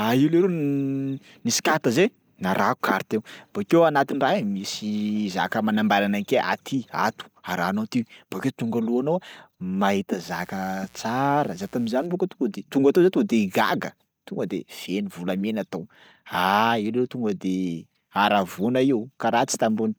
io leroa n- nisy carte zay, narahako carte io, bôkeo anatin'raha iny misy zaka manambara anakay: aty, ato arahanao ty, bôkeo tonga aloha anao mahita zaka tsara, za tam'zany bôka tonga de tonga tao za to de gaga, tonga de feno volamena tao, aahh io leroa tonga de haravoana io, karaha tsy tambony